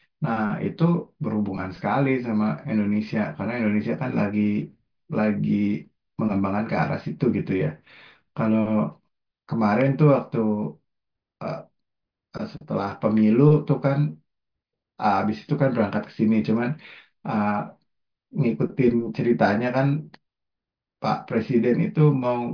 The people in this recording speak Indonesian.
Nah, itu berhubungan sekali sama Indonesia karena Indonesia kan lagi lagi mengembangkan ke arah situ gitu ya. Kalau kemarin tuh waktu uh, setelah pemilu tuh kan uh, habis itu kan berangkat ke sini cuman uh, ngikutin ceritanya kan Pak Presiden itu mau